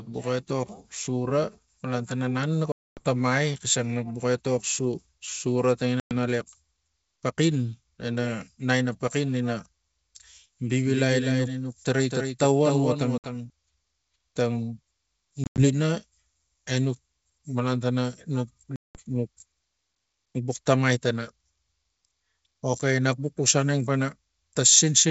bux etok sura malan tana naniu naga tamai xisang nank bux etok su- su sura ta ngina ngalaxes paxin e naina paxin paxin ina vivilai ina nuk tarai ta tavan vota ngulina enuk malan tana nuk- nuk- nuk bux tamai tana ok nak bux xus aneng pana ta sinsinuk